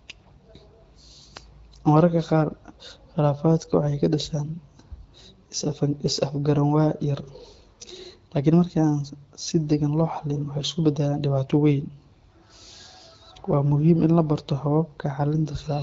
Mararka qaar, khilaafaadka waxay ka dhashaan is afgaranwaa yar, laakiin marka aan si dagan loo xallin, waxay isu beddelaan dhibaato weyn. Waa muhiim in la barto hababka xallinta